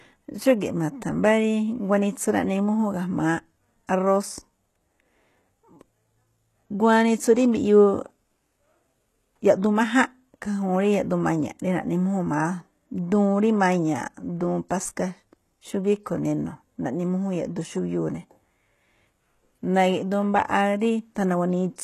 Xúge̱ꞌ ma̱tha̱n mbá rí guanitsu rí naꞌne mújúun ga̱jma̱á arrós, guanitsu rí mbiꞌyuu yaꞌduun máján, ikhaa ñajuun yaꞌduun maña̱ꞌ rí naꞌne mújúun jma̱á, duun rí maña̱ꞌ, duun paska, xúgíí rúꞌkhue̱n neno̱, naꞌne mújúun yaꞌduun xúbiúu ne̱. Na̱ge̱ꞌdoo mba̱ꞌa rí guanitsuu